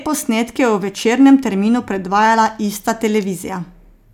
posnetke je v večernem terminu predvajala ista televizija.